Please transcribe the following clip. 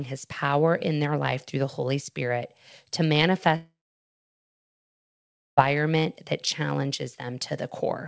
his power in their life through the Holy Spirit to manifest environment that challenges them to the core.